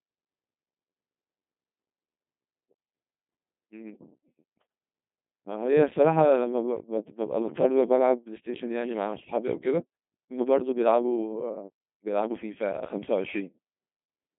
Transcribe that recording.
امم ما هي الصراحة أنا لما ب- ب- ببقى بضطر بلعب بلاي ستيشن يعني مع صحابي أو كده هما برضه بيلعبوا بيلعبوا فيفا 25